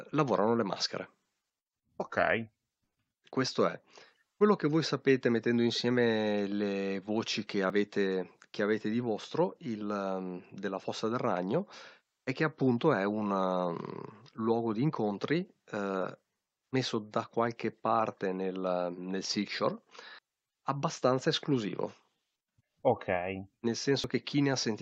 lavorano le maschere. Ok. Questo è. Quello che voi sapete mettendo insieme le voci che avete, che avete di vostro, il, mm, della fossa del ragno, è che appunto è un um, luogo di incontri eh, messo da qualche parte nel, nel seashore abbastanza esclusivo. Ok. Nel senso che chi ne ha sentito